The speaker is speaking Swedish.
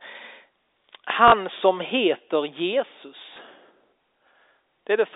han som heter Jesus. Det är det